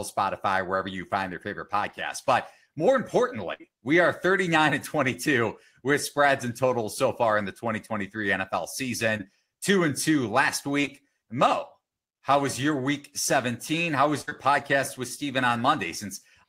Spotify, wherever you find your favorite podcast. But more importantly, we are 39 and 22 with spreads and totals so far in the 2023 NFL season. Two and two last week. Mo, how was your week 17? How was your podcast with Steven on Monday since